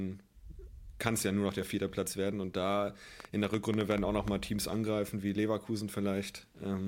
kann es ja nur noch der vierte Platz werden. Und da in der Rückrunde werden auch noch mal Teams angreifen, wie Leverkusen vielleicht, ähm,